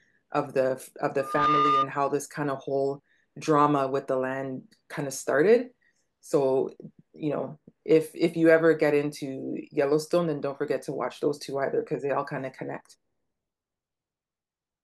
of the of the family and how this kind of whole drama with the land kind of started. So, you know, if if you ever get into Yellowstone, then don't forget to watch those two either because they all kind of connect.